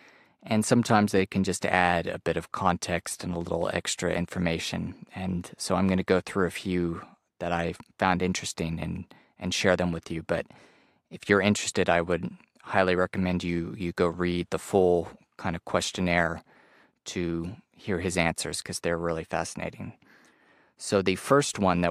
And sometimes they can just add a bit of context and a little extra information. And so I'm going to go through a few that I found interesting and, and share them with you. But if you're interested, I would highly recommend you, you go read the full kind of questionnaire to hear his answers because they're really fascinating. So, the first one that